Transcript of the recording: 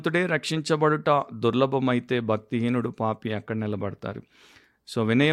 రక్షించబడుట దుర్లభమైతే భక్తిహీనుడు పాపి అక్కడ నిలబడతారు సో వినయ